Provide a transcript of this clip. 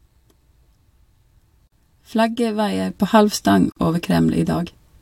Flagget vaier på halv stang over Kreml i dag.